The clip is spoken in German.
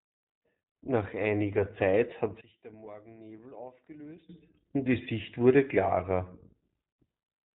Nach einiger Zeit hatte sich der Morgennebel aufgelöst und die Sicht wurde klarer.